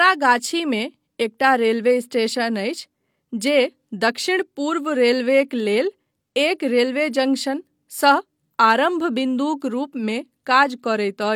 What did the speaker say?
सन्तरागाछीमे एकटा railway station अछि जे दक्षिण पूर्व रेलवेक लेल एक रेलवे जंक्शन सह आरम्भ बिन्दुक रूपमे काज करैत